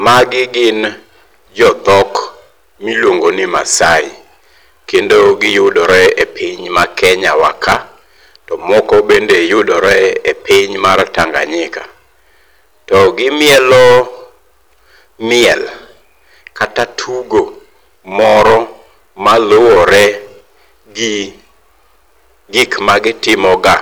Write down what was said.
magi gin jo dhok miluongo ni Maasai. Kendo giyudore e piny ma Kenya wa ka, to moko bende yudore e piny mar Tanganyika. To gimiolo miel kata tugo moro maluwore gi gik magitimo ga